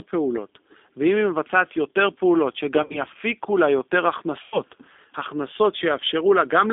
פעולות. ואם היא מבצעת יותר פעולות שגם יפיקו לה יותר הכנסות, הכנסות שיאפשרו לה גם